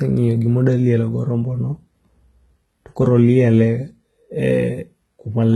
Koseng'e gimodwa lielo go rombo no, koro oliele kuma